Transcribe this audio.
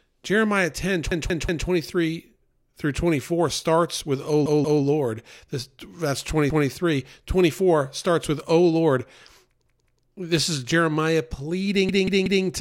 Jeremiah 10 23 through 24 starts with, O Lord. This, that's 23. 24 starts with, O Lord. This is Jeremiah pleading to